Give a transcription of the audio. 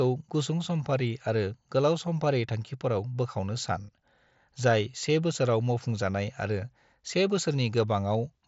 गुसुं-समफारि आरो गोलाव-समफारि थांखिफोराव बोखावनो सान, जाय से बोसोराव मावफुंजानाय आरो से बोसोरनि गोबाङाव